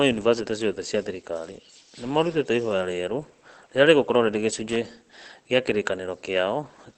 yunivasĩtĩ ciothe cia thirikari nĩ marutĩte ihoya rĩerũ rĩrĩa rĩgakorwo rĩrĩ gĩcunjĩ kĩa Kĩrĩĩkanĩro kĩao